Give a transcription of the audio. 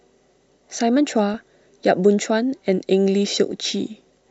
Simon Chua Yap Boon Chuan and Eng Lee Seok Chee